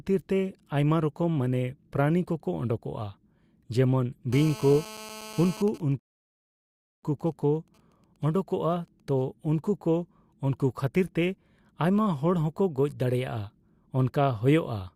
ᱠᱷᱟᱛᱤᱨ ᱛᱮ ᱟᱭᱢᱟ ᱨᱚᱠᱚᱢ ᱢᱟᱱᱮ ᱯᱨᱟᱱᱤ ᱠᱚᱠᱚ ᱳᱰᱳᱝᱚᱜᱼᱟ ᱡᱮᱢᱚᱱ ᱵᱤᱧ ᱠᱚ ᱩᱱᱠᱩ ᱩᱱᱠᱩ ᱠᱚᱠᱚ ᱳᱰᱳᱝᱚᱜᱼᱟ ᱛᱚ ᱩᱱᱠᱩ ᱠᱚ ᱩᱱᱠᱩ ᱠᱷᱟᱛᱤᱨ ᱛᱮ ᱟᱭᱢᱟ ᱦᱚᱲ ᱦᱚᱸᱠᱚ ᱜᱚᱡ ᱫᱟᱲᱮᱭᱟᱜᱼᱟ ᱚᱱᱠᱟ ᱦᱳᱭᱳᱜᱼᱟ ᱾